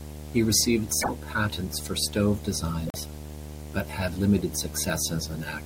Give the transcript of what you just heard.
He received several patents for stove designs, but had limited success as an actor.